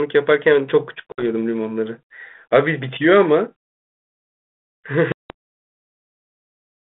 yaparken çok küçük koyuyordum limonları. Abi bitiyor ama.